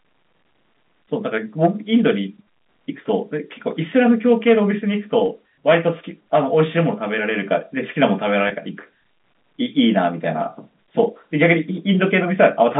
そう、だから僕、インドに行くと、で結構イスラム教系のお店に行くと、割と好き、あの、美味しいもの食べられるから、で、好きなもの食べられるから行く。いい、いいな、みたいな。そう。で、逆にイインド系の店は、あ食